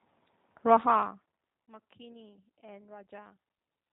Rahul Makineni and Rajat